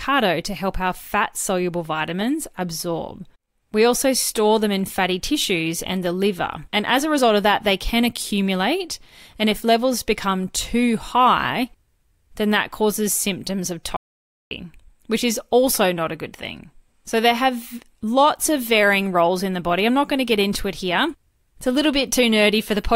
avocado to help our fat soluble vitamins absorb. We also store them in fatty tissues and the liver. And as a result of that, they can accumulate. And if levels become too high, then that causes symptoms of toxicity, which is also not a good thing. So they have lots of varying roles in the body. I'm not going to get into it here. It's a little bit too nerdy for the